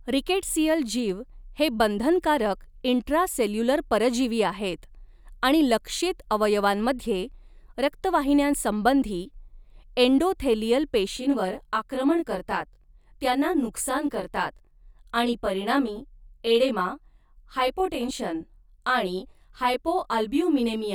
rickettsial जीव हे बंधनकारक इंट्रासेल्युलर परजीवी आहेत आणि लक्ष्यित अवयवांमध्ये रक्तवाहिन्यांसंबंधी एंडोथेलियल पेशींवर आक्रमण करतात, त्यांना नुकसान करतात आणि परिणामी एडेमा, हायपोटेन्शन आणि हायपोअल्ब्युमिनेमियासह